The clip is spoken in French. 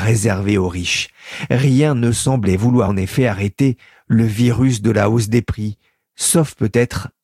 réservée aux riches. Rien ne semblait vouloir en effet arrêter le virus de la hausse des prix, sauf peut-être